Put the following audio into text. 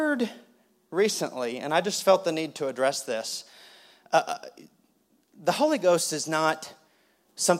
recently, and I just felt the need to address this. Uh, uh the Holy Ghost is not